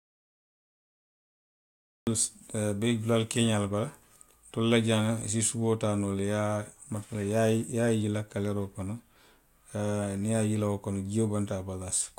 be dulaalu keeňaa le bala. Ntolu la jaŋ. i si suboo taa noo le i ye a, i ye a yiila kaleeroo kono. ooo niŋ i ye a yiila kono, jio banta a bala, a se